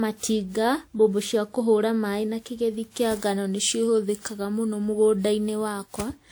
matinga, mbombo cia kũhũra maĩ na kĩgethi kĩa ngano nĩcihũthĩkaga mũno mũgũnda-inĩ wakwa,